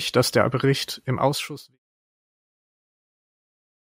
dass der Bericht im Ausschuss wesentliche Änderungen erfahren hat.